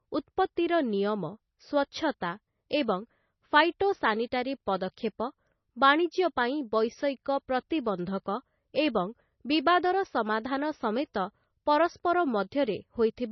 ଉତ୍ପତ୍ତିର ନିୟମ, ସ୍ୱଚ୍ଛତା ଏବଂ ଫାଇଟୋସାନିଟାରୀ ପଦକ୍ଷେପ, ବାଣିଜ୍ୟ ପାଇଁ ବୈଷୟିକ ପ୍ରତିବନ୍ଧକ ଏବଂ ବିବାଦର ସମାଧାନ ସମେତ ପରସ୍ପର ମଧ୍ୟରେ ହୋଇଥିବା